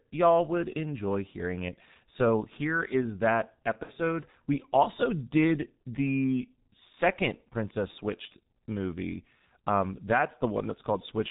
y'all would enjoy hearing it. So here is that episode. We also did the second Princess Switched movie. Um, that's the one that's called Switched